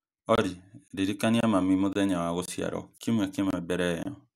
Olly ndirikania mami mũthenya wa gũciarwo kiumia kĩmwe mbere ĩyo